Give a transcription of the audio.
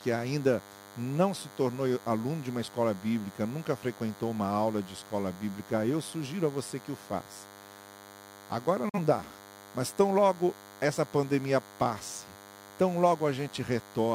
que ainda não se tornou aluno de uma escola bíblica, nunca frequentou uma aula de escola bíblica, eu sugiro a você que o faça. Agora não dá, mas tão logo essa pandemia passe, tão logo a gente retorne,